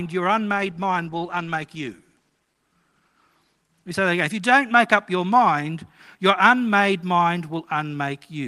your unmade mind will unmake you. We say that again. If you don't make up your mind, your unmade mind will unmake